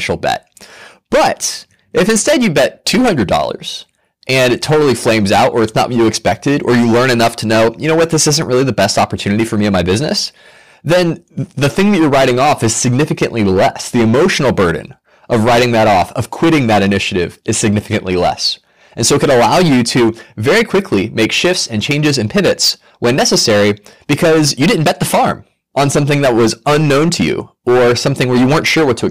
bet. But if instead you bet $200 and it totally flames out or it's not what you expected or you learn enough to know, you know what, this isn't really the best opportunity for me and my business, then the thing that you're writing off is significantly less. The emotional burden of writing that off, of quitting that initiative is significantly less. And so it can allow you to very quickly make shifts and changes and pivots when necessary because you didn't bet the farm on something that was unknown to you or something where you weren't sure what to